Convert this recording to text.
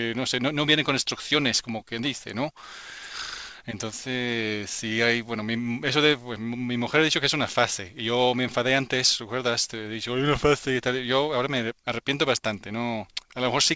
que no sé, no, no vienen con instrucciones, como quien dice, ¿no? Entonces, sí hay, bueno, mi- eso de, pues, mi mi mujer ha dicho que es una fase, y yo me enfadé antes, ¿recuerdas? Te he dicho, hay una fase y tal, yo ahora me arrepiento bastante, ¿no? A lo mejor sí